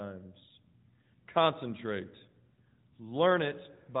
times. Concentrate. Learn it